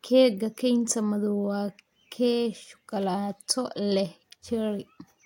Keega kaynta madow waa kee shukulaato leh cherry.